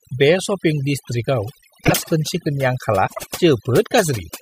बे शपिं डिसट्रिकआव साखोन-सिखोननि आंखालआ जोबोद गाज्रि।